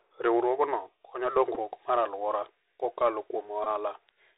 Riwruogno konyo dongruok mar alwora kokalo kuom ohala.